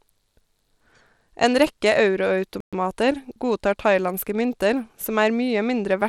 En rekke euro-automater godtar thailandske mynter , som er mye mindre